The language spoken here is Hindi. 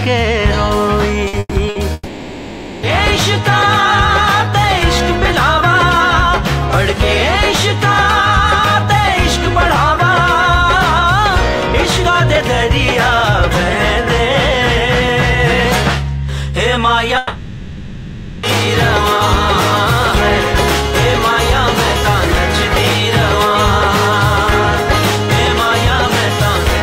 के रोई या रवा